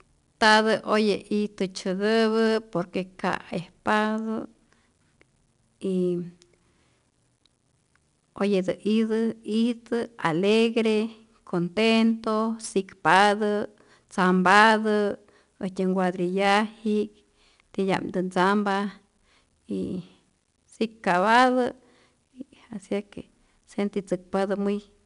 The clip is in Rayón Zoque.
Ntatä oye itä tzyätäpä por que ka'e'jpatä y oyetä itä, isä alegre, contento, sikpatä, tzampatä äjtyä ncuadrillaji'k, titya'mtä ntzampa y sik'ka'patä, asi es que sentitzäkpatä muy